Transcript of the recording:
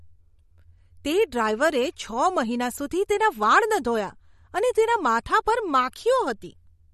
તે ડ્રાઈવરે છ મહિના સુધી તેના વાળ ન ધોયા અને તેના માથા પર માખીઓ હતી.